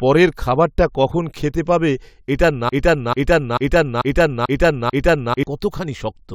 পরের খাবারটা কখন খেতে পাবে এটা না কতখানি শক্ত!